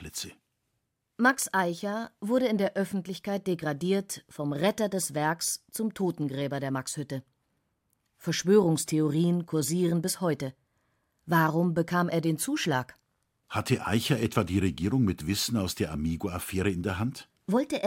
Max Eicher wurde in der Öffentlichkeit degradiert vom Retter des Werks zum Totengräber der Maxhütte. Verschwörungstheorien kursieren bis heute. Warum bekam er den Zuschlag? Hatte Eicher etwa die Regierung mit Wissen aus der Amigo-Affäre in der Hand? Wollte